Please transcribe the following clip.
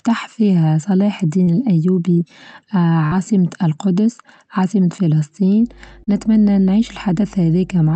فتح فيها صلاح الدين الأيوبي عاصمة القدس عاصمة فلسطين نتمنى نعيش الحدث هاذيكا مع